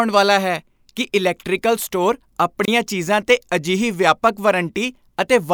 ਵਾਲਾ ਹੈ ਕਿ ਇਲੈਕਟ੍ਰੀਕਲ ਸਟੋਰ ਆਪਣੀਆਂ ਚੀਜ਼ਾਂ 'ਤੇ ਅਜਿਹੀ ਵਿਆਪਕ ਵਾਰੰਟੀ ਅਤੇ